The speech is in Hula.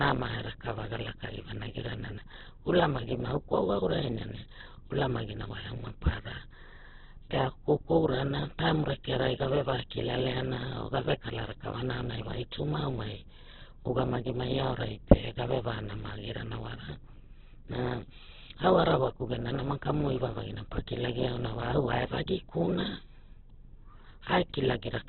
nama e rakava ga lakagi vanagi rana na ulamagi ma au kwaova aurai na ne ulamaginawa eau maparara ea koukourana taim rekearai gave vakila leana or gave kalarakavana aunai wa ai tu ma aunai ugamagianai aunai pe gave vanama agira wara na au arawaku gera nama kamu iwavagia pa kilagia auna wa au e ae vagikuna ae kilagi